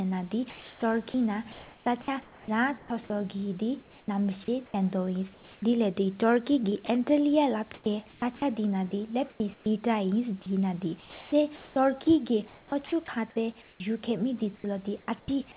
གཞིས་པོ་ཁང་རི་གྱི་མེ་ཏོག་ཚོ་བྱི། དེ་ལེ་བྱ་གཞིས་བཞུགས་ཚག་མ་མ་གཞིས་བྱིས་རམ་བྱིས། ལབ་ཚིག་གསེར་ན་ལེས་མ་ཀུན་ཏིག་བ།